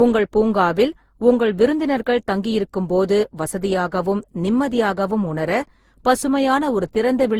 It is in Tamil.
உங்கள் பூங்காவில் உங்கள் விருந்தினர்கள் தங்கியிருக்கும்போது வசதியாகவும் நிம்மதியாகவும் உணர, பசுமையான ஒரு திறந்தவெளி